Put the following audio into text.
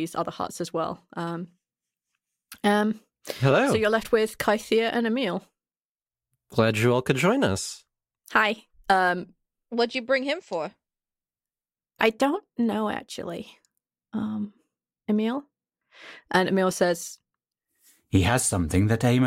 these other huts as well. Um, um Hello. So you're left with Kythea and Emil. Glad you all could join us. Hi. Um, What'd you bring him for? I don't know actually. Um, Emil? And Emil says, He has something that Aima